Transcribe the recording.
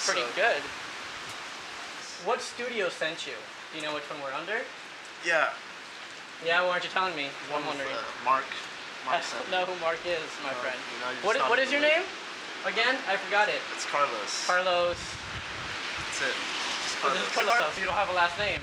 pretty so. good. What studio sent you? Do you know which one we're under? Yeah. Yeah, why aren't you telling me? I'm wondering. Uh, Mark. Mark I don't know who Mark is, my uh, friend. You know, what, what is your name? Again, I forgot it. It's Carlos. Carlos. That's it. Carlos. is Carlos. You don't have a last name.